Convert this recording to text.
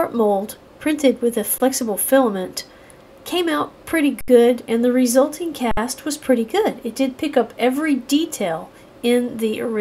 mold, printed with a flexible filament, came out pretty good and the resulting cast was pretty good. It did pick up every detail in the